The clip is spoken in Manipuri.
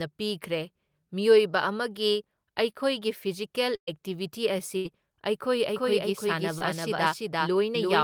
ꯄꯤꯈ꯭ꯔꯦ, ꯃꯤꯑꯣꯏꯕ ꯑꯃꯒꯤ ꯑꯩꯈꯣꯏꯒꯤ ꯐꯤꯖꯤꯀꯦꯜ ꯑꯦꯛꯇꯤꯕꯤꯇꯤ ꯑꯁꯤ ꯑꯩꯈꯣꯏ ꯑꯩꯈꯣꯏꯒꯤ ꯁꯥꯟꯅꯕ ꯑꯁꯤꯗ ꯂꯣꯏꯅ ꯌꯥꯎꯔꯕꯅꯤ꯫